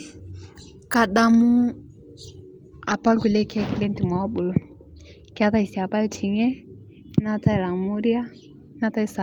kadamuu apaa lkulie keek lentim ebuluu, keatai sii apa lching'ee neatai lamuria neatai